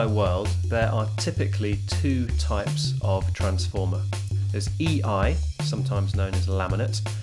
world, there are typically two types of transformer there's EI, sometimes known as laminate,